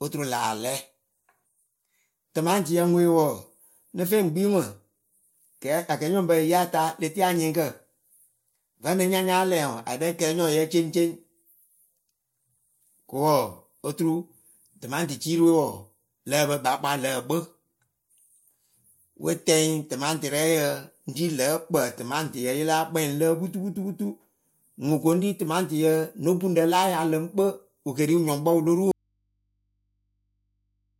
Oturu lah lɛɛ Tɨmaŋtɩyǝ ŋwee wɔɔ, nɨ fe ŋ kpii ŋwɨ, kɛɛ, akɛɛnyɔŋbǝ eyi ata le tie anyɩŋkǝ. Vǝ́nɨŋ nya nyáa lɛɛ ŋwɨ ayɩɖɛ kɛɛnyɔŋyǝ ceŋceŋ, ko wɔɔ, oturu ɖɨmaŋtɩciirɨwe wɔɔ, lǝh pǝ ba kpaa, lǝh kpɨ We tɛŋ tɨmaŋtɩrɛɛyǝ ŋ ɖii lǝ̌ kpǝǝtɨmaŋtɩyǝ yɨ láa kpɛŋ lǝǝ putuputuputu.,Ŋwɨ ko ŋ ɖi tɨpaŋtɩyǝ no guŋrǝ láa yaa lɨŋ kpɨ, wɨ ke ri wɨnyɔŋkpǝ wɨ lo ru